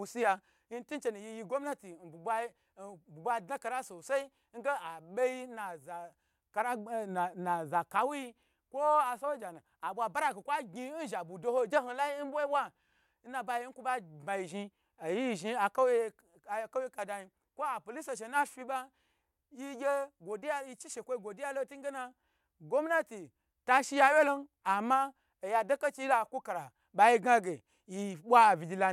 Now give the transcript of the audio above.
busiya ntinchinu yiyi gomnati nbugbai nbugbadna kala sosoi nge abe yina za kar naza nana kawui kwo a sowajanu baraki kwa gyn n zhabu ndo ho nbawaye bwa nnayi nkwo ba bmayi zhi nyin zhi akoyeg akowye ka dayin kwo apolic stata na fi ba yi gye che shekwo gwodiya lo n tingena ta shi ya wye lo ama oya de kachi la kukala yi gna ge ye bwa a vigilanti.